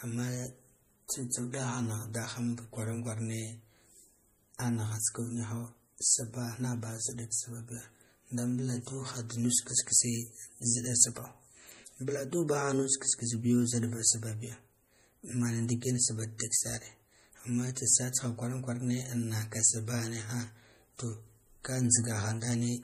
Amma chu-chuda nah dah ha kwaran kwarane anaha tska niya saba nah baha zdda ka sbba biya da mbla duha nusa kakse zɗɗa sbbaa mbladuha nus ksspssbiya zaɗ biya mana ndiken daksare amma tsa satsha naka sbaa niha, to ka nthgaha ndane